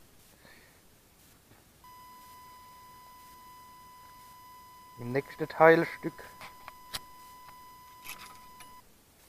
Im nächsten Teilstück